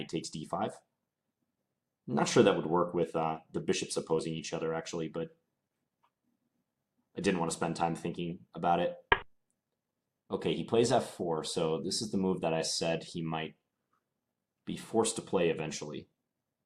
takes d5. I'm not sure that would work with uh, the bishops opposing each other, actually, but I didn't want to spend time thinking about it. Okay, he plays f4, so this is the move that I said he might be forced to play eventually.